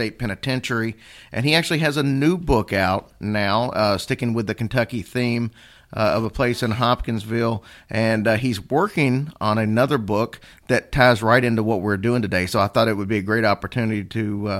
State Penitentiary. And he actually has a new book out now, uh, sticking with the Kentucky theme. Uh, of a place in Hopkinsville, and uh, he's working on another book that ties right into what we're doing today. So I thought it would be a great opportunity to uh,